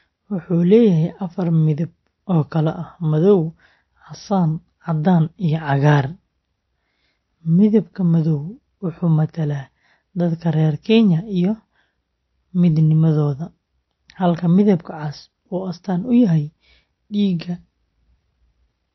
waxa uu leeyahay afar midab oo kala ah: madow, casaan, caddaan, iyo cagaar. Midabka madow wuxuu matalaa dadka reer Kenya iyo midnimadooda, halka midabka cas uu astaan u yahay dhiigga